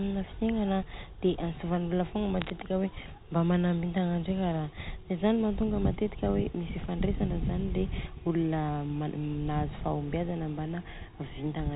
amina fiegnana de antsovan' olona fogna matetika hoe mba manambitagna ndreka ara. Zany mantonga matetika hoe misy ifandresana zany le olona nahazo fahombiazana ambana vitagna